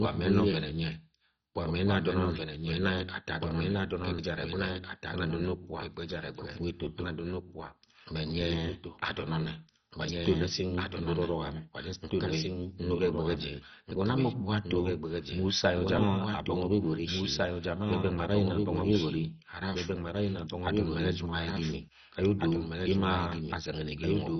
okpuga ere yẹ okpuga mẹ ẹna ọvẹn ẹnyẹ okpuga mẹ ẹna yẹ adọn ọmnẹ, mẹ ẹna yẹ ato adọn onne gu ẹgbẹgẹ ẹjara e̱gbẹgẹ wa. nwẹ ena ndot ne okpuga okppuga etoto mẹ ẹnyẹ adọn ọnnẹ wa nins, ndot nẹ ndoro arọk ani nkɨbi no ga ẹgbẹgẹ jẹ ẹgọnọ ama okpuga ato-o, ma uso ayọ ja ma aḅongo beboṅ eshi ẹgbẹ bẹng ma aru yẹnẹ abọngọ bebori ara afu adọn mẹ ẹrẹ ejunga yẹ ga imi ga yẹ odo ema azenyi ni ga eyeng